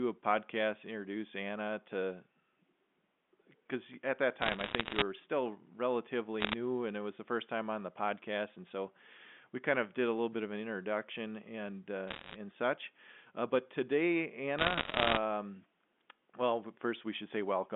a podcast, introduce Anna to because at that time I think you were still relatively new, and it was the first time on the podcast, and so we kind of did a little bit of an introduction and uh, and such. Uh, but today, Anna, um, well, first we should say welcome.